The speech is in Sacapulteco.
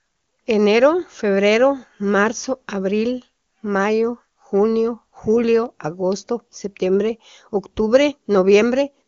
enero, febrero, marzo, abril, mayo, junio, julio, agosto, septiembre, octubre, noviembre,